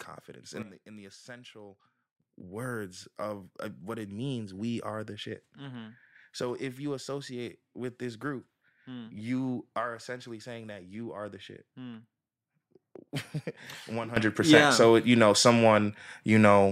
confidence right. in the in the essential words of, of what it means. We are the shit. Mm-hmm. So if you associate with this group mm. you are essentially saying that you are the shit. Mm. 100%. Yeah. So, you know, someone, you know,